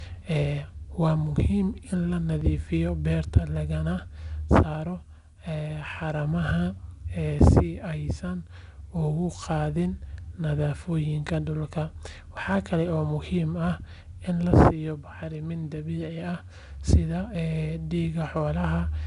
Waa muhiim in la nadiifiyo beerta lagana saaro haramaha si aysan uga qaadin nafaqooyinka dhulka. Waxa kale oo muhiim ah in la siiyo bacriminta dabiiciga ah sida digada xoolaha